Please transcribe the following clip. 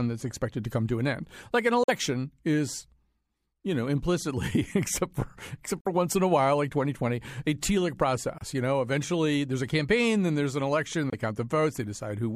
that's expected to come to an end, like an election is. You know, implicitly, except for except once in a while, like 2020, a telic process. You know, eventually there's a campaign, then there's an election. They count the votes, they decide who